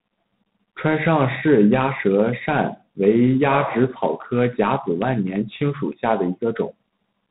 川上氏鸭舌疝为鸭跖草科假紫万年青属下的一个种。